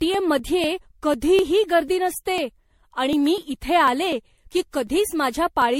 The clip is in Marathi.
ए.टी.एम.मध्ये कधीही गर्दी नसते आणि मी इथे आले की कधीच माझ्या